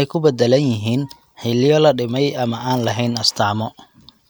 ku beddelan yihiin xilliyo la dhimay ama aan lahayn astaamo (calaamado).